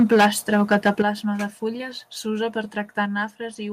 emplastre o cataplasma de fulles s'usa per tractar nafres i